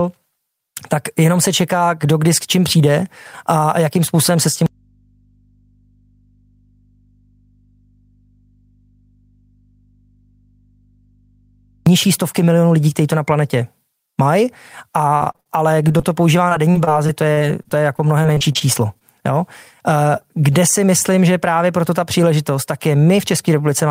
tak jenom se čeká, kdo kdy s čím přijde a jakým způsobem se s tím nižší stovky milionů lidí, kteří to na planetě mají, a, ale kdo to používá na denní bázi, to je, to je jako mnohem menší číslo. Jo? Eh, kde si myslím, že právě proto ta příležitost, tak je my v České republice